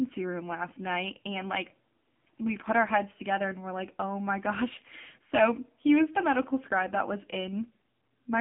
room last night and like, we put our heads together and we're like, oh my gosh. So he was the medical scribe that was in my